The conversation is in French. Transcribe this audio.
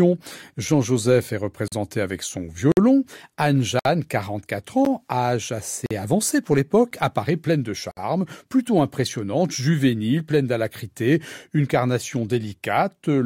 Jean-Joseph est représenté avec son violon. Anne-Jeanne, 44 ans, âge assez avancé pour l'époque, apparaît pleine de charme, plutôt impressionnante, juvénile, pleine d'alacrité une carnation délicate,